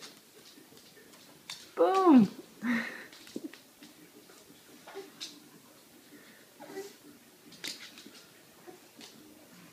Boom.